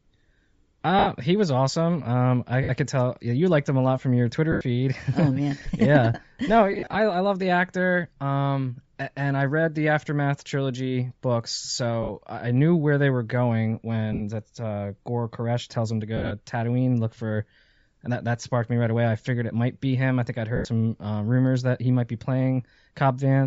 Uh, he was awesome. Um, I, I could tell yeah, you liked him a lot from your Twitter feed. Oh man, yeah. No, I, I love the actor. Um, and I read the Aftermath trilogy books, so I knew where they were going when that uh, Gor Koresh tells him to go to Tatooine, look for, and that that sparked me right away. I figured it might be him. I think I'd heard some uh, rumors that he might be playing Cobb Vanth.